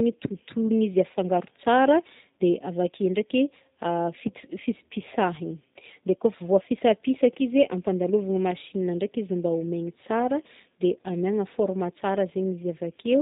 zegny izy totoigna afangaro tsara de avake ndraiky fits- fisipisahagny de kaofa efa voafisapisaky izy de ampandalovigny machiny ndraiky izy mbô ho megny tsara, de ameagna forme tsara zegny izy avake